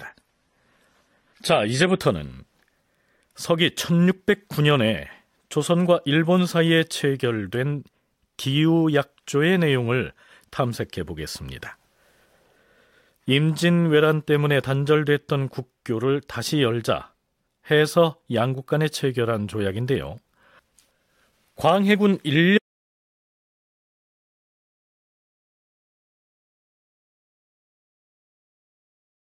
자, 이제부터는 서기 1609년에 조선과 일본 사이에 체결된 기후약조의 내용을 탐색해 보겠습니다. 임진왜란 때문에 단절됐던 국교를 다시 열자 해서 양국 간에 체결한 조약인데요. 광해군 1년인 기유약조라고